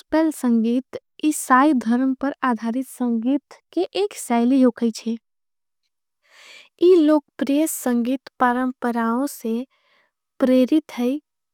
संगीत इसाई धर्म पर आधारी संगीत के एक सैली। हो काई छे इस लोगप्रिय संगीत परमपराओं से प्रेरी थाई।